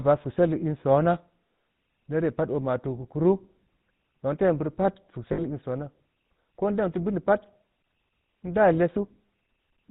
gabya puksel dii in sona, nere pay oo maa tuu keu kuru, zong ahh nti em beuri pat, puksel in sona, ko nda teu bini pat, ndai lesuu,